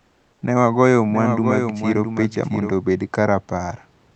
Newagoyo mwandu mag chiro picha mondo obed ka rapar.